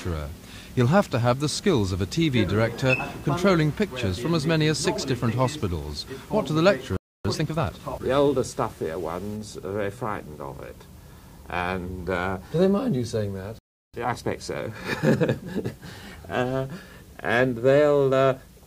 lecturer. He'll have to have the skills of a TV director controlling pictures from as many as six different hospitals. What do the lecturers think of that? The older, stuffier ones are very frightened of it. And uh, Do they mind you saying that? I expect so. uh, and they'll... Uh,